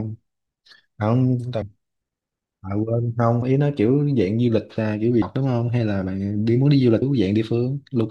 không? Không, Vũng Tàu À, quên, không, Ý nó kiểu dạng du lịch ra, kiểu resort đúng không? Hay là bạn đi muốn đi du lịch kiểu dạng địa phương,